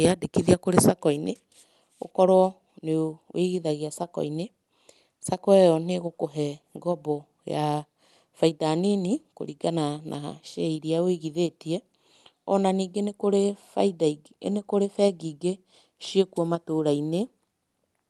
mangĩyandĩkithia kũri sacco-ĩnĩ. Ũkorwo nĩ wĩigĩthagia sacco-ĩnĩ, sacco ĩyo nĩ ĩgũkuhe ngombo ya baida nĩnĩ kuringana na share ĩrĩa wĩigithĩtie ona nĩngi nĩ kũrĩ baida.....nĩ kũrĩ bengi ĩngĩ cĩkwo matũura-ĩnĩ